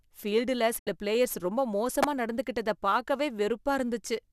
ஃபீல்டுல சில பிளேயர்ஸ் ரொம்ப மோசமா நடந்துக்கிட்டத பார்க்கவே வெறுப்பா இருந்தச்சு.